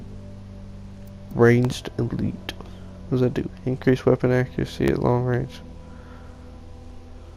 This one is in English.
Ranged elite. What does that do? Increase weapon accuracy at long range.